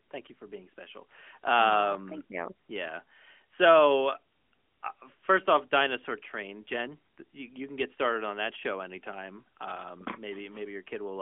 Thank you for being special. Um, thank you. Yeah. So uh, first off, Dinosaur Train, Jen, you, you, can get started on that show anytime. Um, maybe maybe your kid will